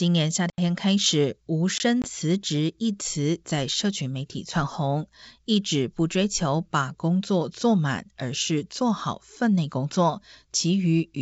今年夏天开始，“无声辞职”一词在社群媒体窜红，意指不追求把工作做满，而是做好分内工作，其余